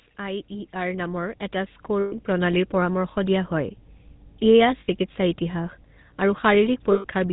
R O S I E R নামৰ এটা scoring প্ৰণালীৰ পৰামৰ্শ দিয়া হয়; এয়া চিকিৎসা ইতিহাস আৰু শাৰীৰিক পৰীক্ষাৰ